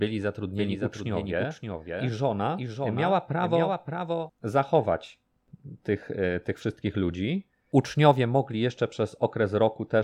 byli zatrudnieni uczniowie i żona miała prawo zachować tych, e, tych wszystkich ludzi. Uczniowie mogli jeszcze przez okres roku też